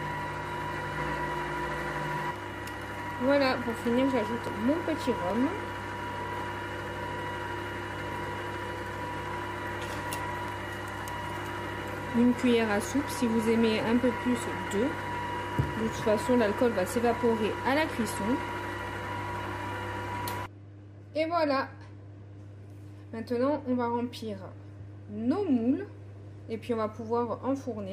Voilà, pour finir, j'ajoute mon petit rhum. Une cuillère à soupe, si vous aimez un peu plus, deux. De toute façon, l'alcool va s'évaporer à la cuisson. Et voilà, Maintenant, on va remplir nos moules et puis on va pouvoir enfourner.